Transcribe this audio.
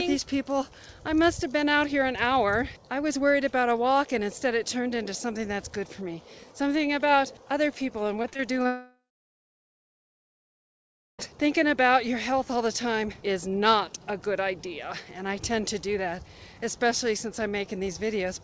with these people. I must have been out here an hour. I was worried about a walk, and instead it turned into something that's good for me. Something about other people and what they're doing, Thinking about your health all the time is not a good idea, and I tend to do that, especially since since I'm making these videos,